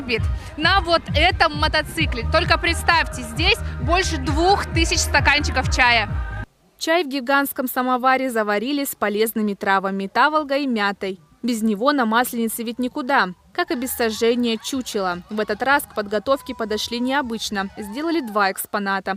на вот этом мотоцикле. Только представьте, здесь больше двух тысяч стаканчиков чая. Чай в гигантском самоваре заварили с полезными травами – таволгой и мятой. Без него на масленице ведь никуда как и без сожжения чучела. В этот раз к подготовке подошли необычно. Сделали два экспоната.